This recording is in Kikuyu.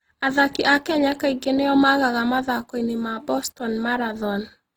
Athaki a Kenya kaingĩ nĩo magaga mathako-inĩ ma Boston Marathon.